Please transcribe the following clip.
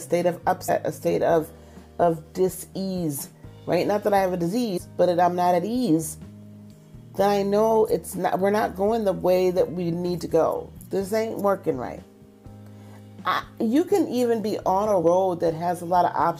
state of upset, a state of of dis-ease, right? Not that I have a disease, but that I'm not at ease, then I know it's not we're not going the way that we need to go. This ain't working right. I, you can even be on a road that has a lot of